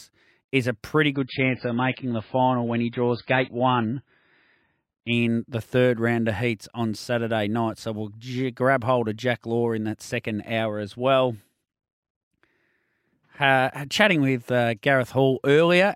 is a pretty good chance of making the final when he draws gate one in the third round of heats on Saturday night. So we'll grab hold of Jack Law in that second hour as well. Uh, chatting with uh, Gareth Hall earlier